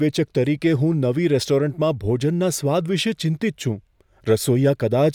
વિવેચક તરીકે, હું નવી રેસ્ટોરન્ટમાં ભોજનના સ્વાદ વિશે ચિંતિત છું. રસોઈયા કદાચ